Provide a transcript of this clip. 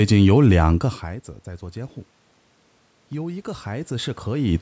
近有两个孩子在做监护，有一个孩子是可以